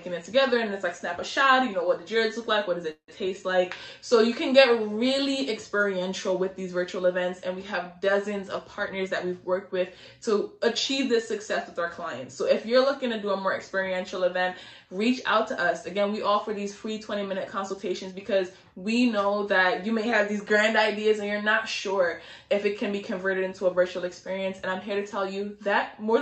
making it together. And it's like snap a shot. You know what the jurors look like, what does it taste like. So you can get really experiential with these virtual events, and we have dozens of partners that we've worked with to achieve this success with our clients. So if you're looking to do a more experiential event, reach out to us. Again, we offer these free 20-minute consultations because because we know that you may have these grand ideas and you're not sure if it can be converted into a virtual experience. And I'm here to tell you that more